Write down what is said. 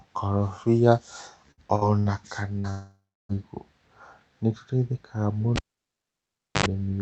makorobia, ona kana marigũ. Nĩ tũteithĩkaga mũno ũrĩmi